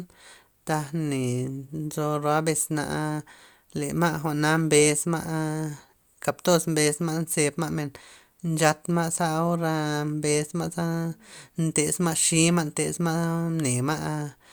tag ne nzo ro'a besna le ma' jwa'na mbez ma kap toz mbez ma' nzeb ma' men nchat ma'za ora mbez ma'za ntes ma' xima' ne ma'